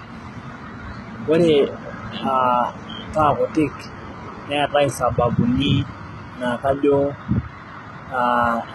ore paa kutuk neetae